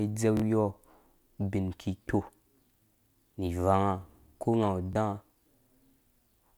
idzeu iyɔɔ ubin iki ikpo ni ivanga uko unga awu udaã